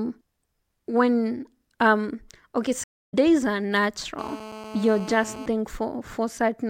when um, okay, some days are natural. You're just thankful for certain